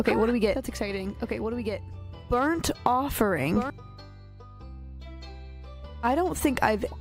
Ha! That's exciting. Okay, what do we get? Burnt offering. I don't think I've